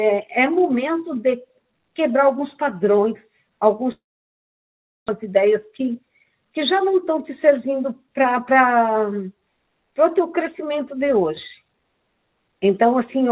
é, é momento de quebrar alguns padrões, alguns algumas ideias que, que já não estão te servindo para o teu crescimento de hoje. Então, assim,